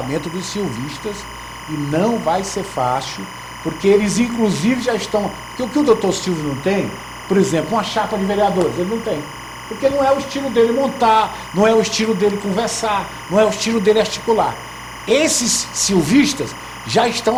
dos silvistas e não vai ser fácil, porque eles, inclusive, já estão. Porque o que o doutor Silvio não tem, por exemplo, uma chapa de vereadores, ele não tem. Porque não é o estilo dele montar, não é o estilo dele conversar, não é o estilo dele articular. Esses silvistas já estão